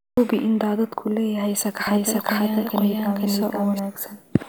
Hubi in daadadku leeyahay sagxadda qoyaanka nidaamisa oo wanaagsan.